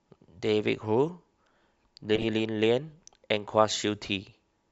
David Kwo Lee Li Lian and Kwa Siew Tee